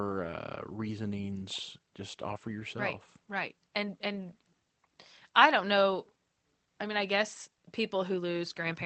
uh, reasonings. Just offer yourself. Right. Right. And and I don't know. I mean, I guess people who lose grandparents